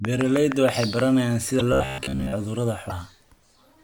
Beeraleydu waxay baranayaan sida loo xakameeyo cudurrada xoolaha.